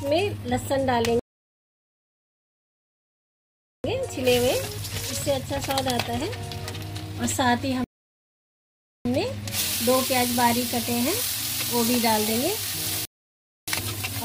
लहसन डालेंगे छिले हुए इससे अच्छा स्वाद आता है और साथ ही हमने दो प्याज बारीक कटे हैं वो भी डाल देंगे